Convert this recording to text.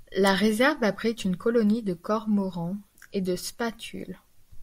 La réserve abrite une colonie de cormorans et de spatules.